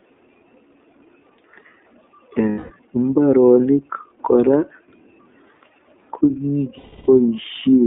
mbaronik kora ko kikeboisie